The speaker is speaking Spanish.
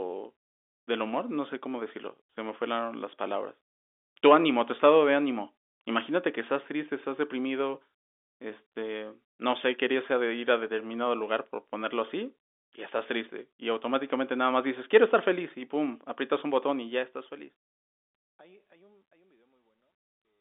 del humor, no sé cómo decirlo, se me fueron las palabras. Tu ánimo, tu estado de ánimo. Imagínate que estás triste, estás deprimido, este, no sé, querías ir a determinado lugar, por ponerlo así, y estás triste. Y automáticamente nada más dices, quiero estar feliz, y pum, aprietas un botón y ya estás feliz. Hay, hay, un, hay un video muy bueno